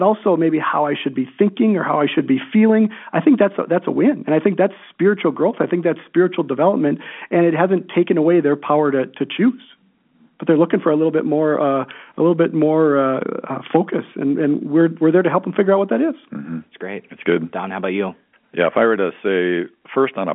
also maybe how I should be thinking or how I should be feeling. I think that's a, that's a win, and I think that's spiritual growth. I think that's spiritual development, and it hasn't taken away their power to to choose. But they're looking for a little bit more, uh, a little bit more uh, uh focus, and, and we're we're there to help them figure out what that is. Mm-hmm. It's great. It's good. Don, how about you? Yeah, if I were to say first on a